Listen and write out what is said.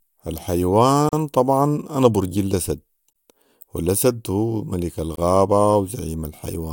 الحيوان طبعا انا برجي الاسد والاسد هو ملك الغابه وزعيم